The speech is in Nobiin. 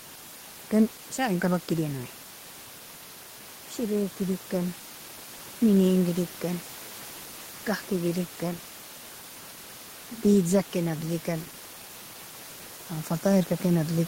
ken shainkaba deinami shrake edekan, minin edekan, kahk edekan bitza ken adlikan, fatierka ken adlikan,